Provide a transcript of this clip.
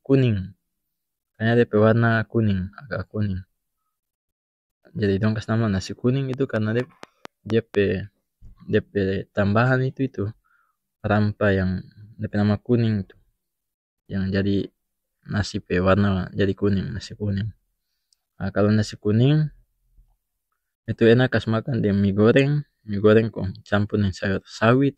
kuning makanya dia pe warna kuning-agak kuning jadi dong kase nama nasi kuning itu karena dia pe-dia pe tambahan tu itu rampah yang dia pe nama kuning tu yang jadi nasi pe warna jadi kuning nasi kuning ah kalu nasi kuning itu enak kas makang deng mie goreng mie goreng kong campur deng sayor sawi